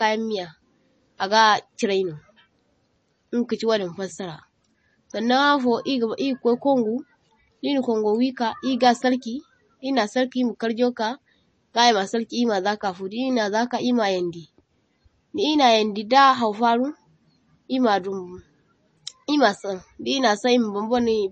kayaŋ miya aga chiraino inga kachi wadin fassara, sannaŋ haŋfo e ga e ga kwai kwaŋgu, dina kwaŋgo wi ka e ga sarki dina sarki, e ma karjoka ga e ma sarki e ma za ka’fu dina za ka’fu ga e ma yaŋdi di e na yaŋdi da haw faru e ma dumbu e ma saŋ da e na saŋ e ma bambane